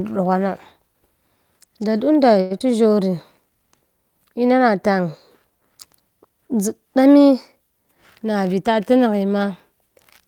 ɗughwanga dadunda t’ ʒshor imangtang ndʒɗami na vita tanghima